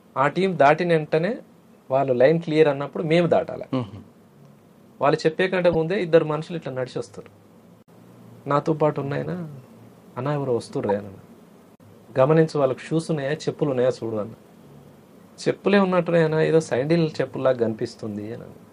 ఆ టీం దాటిన వెంటనే వాళ్ళు లైన్ క్లియర్ అన్నప్పుడు మేము దాటాలి వాళ్ళు చెప్పే కంటే ముందే ఇద్దరు మనుషులు ఇట్లా నడిచొస్తారు నాతో పాటు ఉన్నాయినా అన్న ఎవరు వస్తుర్రే అన్న గమనించి వాళ్ళకి షూస్ ఉన్నాయా చెప్పులు ఉన్నాయా చూడు అన్న చెప్పులే అయినా ఏదో సైండిల్ చెప్పుల్లాగా కనిపిస్తుంది అని